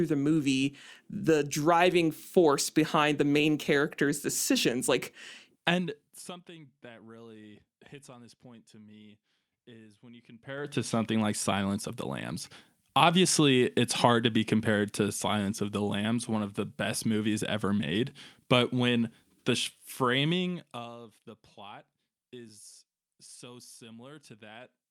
the movie the driving force behind the main character's decisions. Like, and something that really hits on this point to me is when you compare it to something like Silence of the Lambs. Obviously, it's hard to be compared to Silence of the Lambs, one of the best movies ever made. But when the framing of the plot is so similar to that